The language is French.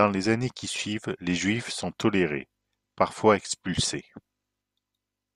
les années qui suivent, les Juifs sont tolérés, parfois expulsés.